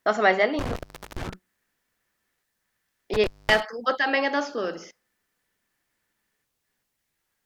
Nossa, mas é lindo E Indaiatuba também é das flores.